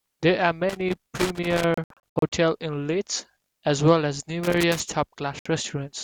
There are many premier hotels in Lech, as well as numerous top class restaurants.